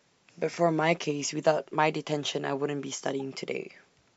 but for my case without my detention I wouldn't be studying today